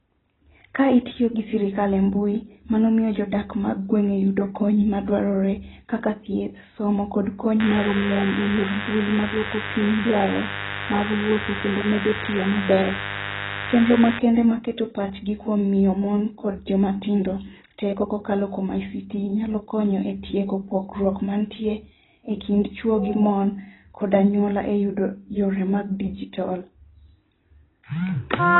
Ka itiyo gi sirkal e mbui mano miyo jodak mag gweng' e yudo kony madwarore kaka thieth, somo, kod kony mar omuom eyor mbui maduoko piny dwaro mar wuotho kendo medo tiyo maber. Chenro makende maketo pachgi kuom miyo mon kod jomatindo teko kokalo kuom ICT nyalo konyo e tieko pogruok mantie e kind chuo gi mon koda anyuola e yudo yore mag digitol.